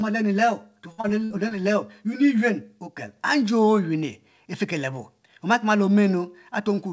mal olenu le yueni yuen okal anji oyuene ifiki lebo oma kimale le omeh nu atuonko